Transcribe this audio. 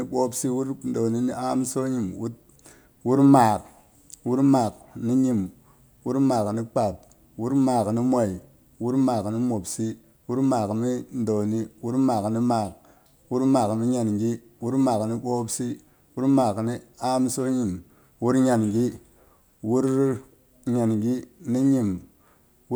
ɓwopsi, wur dauni ni amsonyim, wur maak wur maak ni nyim, wur maak ni kpab, wur maak ni mwai, wur maak ni mwopsi, wur maak ni dauni, wur maak ni mwopsi, wur maak ni dauni, wur maak ni maak, wur maak ni nyangi, wur maak ni bwopsi, wur maak ni nyangi, wur maak ni bwopsi, wur maak ni amsonyim, wur nyangi, wur nyangi ni nyim,